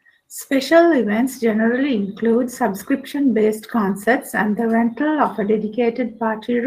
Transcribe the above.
Special events generally include subscription-based concerts and the rental of a dedicated party